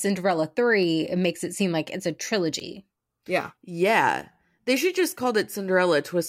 Cinderella 3 it makes it seem like it's a trilogy. Yeah. Yeah. They should just called it Cinderella Twist